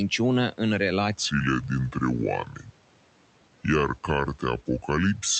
minciună în relațiile dintre oameni. Iar cartea Apocalipsei